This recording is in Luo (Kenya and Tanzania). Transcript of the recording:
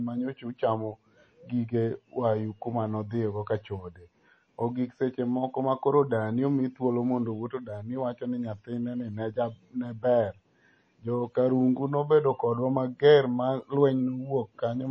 ema nyocha uchamo gige waywu kuma nodhie go kachode. Ogik seche moko ma koro Dani omi thuolo ni mondo owuo, to dani wacho ni nyathine ni ne ne ber. Jo karungu ne obedo kodwa mager ma lweny nowuok kanyo